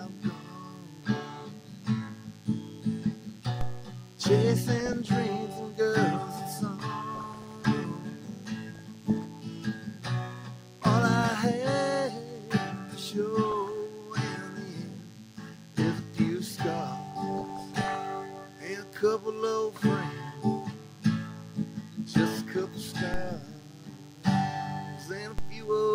chasing dreams and girls and songs. All I had to show in the end is a few scars and a couple old friends, just a couple scars and a few old